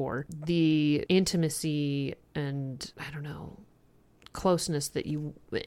for the intimacy and I don't know, closeness that you an